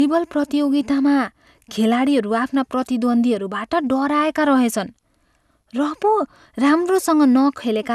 volleyball प्रतियोगितामा खेलाडीहरू आफ्ना प्रतिद्वन्द्वीहरूबाट डराएका रहेछन् र पो राम्रोसँग नखेलेका